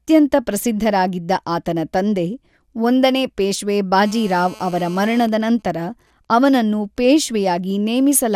ಅತ್ಯಂತ ಪ್ರಸಿದ್ಧರಾಗಿದ್ದ ಆತನ ತಂದೆ, ಒಂದನೇ ಪೇಶ್ವೆ ಬಾಜಿರಾವ್ ಅವರ ಮರಣದ ನಂತರ ಅವನನ್ನು ಪೇಶ್ವೆಯಾಗಿ ನೇಮಿಸಲಾಯಿತು.